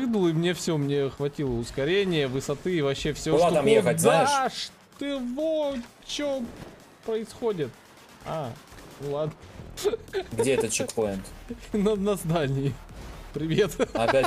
прыгнул, и мне все, мне хватило ускорения, высоты и вообще все. Куда там ехать, знаешь? ты вот что происходит? А, ладно. Где этот чекпоинт? На, на здании. Привет. Опять